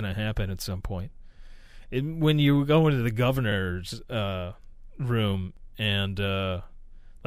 to happen at some point. when you go into the governor's uh, room and uh,